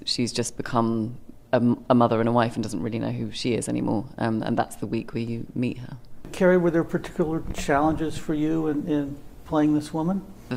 she's just become a, a mother and a wife and doesn't really know who she is anymore. Um, and that's the week where you meet her. Carey, were there particular challenges for you in, in playing this woman? The